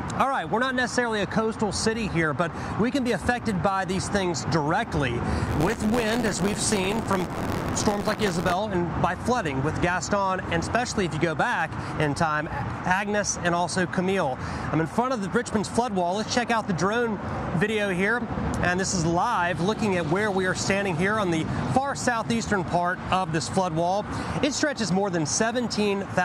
All right, we're not necessarily a coastal city here, but we can be affected by these things directly with wind, as we've seen from storms like Isabel, and by flooding with Gaston and especially if you go back in time, Agnes and also Camille. I'm in front of the Richmond's flood wall. Let's check out the drone video here, and this is live looking at where we are standing here on the far southeastern part of this flood wall. It stretches more than 17,000